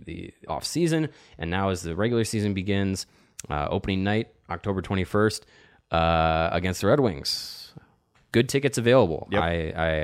the off season, and now as the regular season begins, uh, opening night October twenty first uh, against the Red Wings. Good tickets available. Yep. I, I